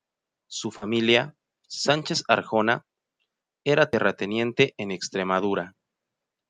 Su familia, Sánchez-Arjona, era terrateniente en Extremadura.